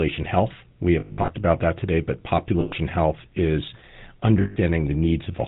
health. We haven't talked about that today, but population health is understanding the needs of a